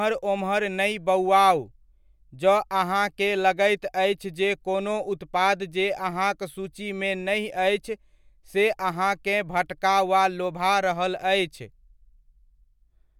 ओम्हर नहि बौआउ, जँ अहाँकेँ लगैत अछि जे कोनो उत्पाद जे अहाँक सूचीमे नहि अछि से अहाँकेँ भटका वा लोभा रहल अछि।